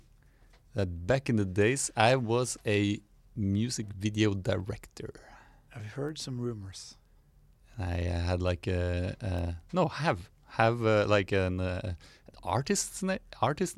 that back in the days I was a music video director? I've heard some rumors. I uh, had like a uh, no have have uh, like an, an uh, artist's artist